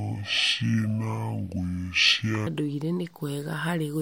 cina ngũyũ cia ndũire nĩ kwega hari gũthĩya irio.